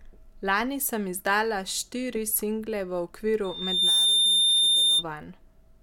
Lani sem izdala štiri single v okviru mednarodnih sodelovanj.